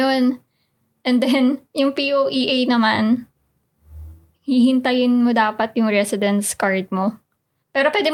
yun. And then, yung POEA naman, hihintayin mo dapat yung residence card mo. Pero pwede